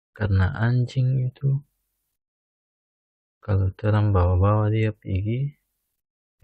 karena anjing itu kalu torang bawa bawa dia pigi